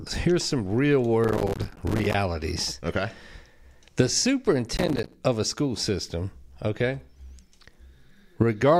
Here's some real world realities. Okay. The superintendent of a school system, okay, regardless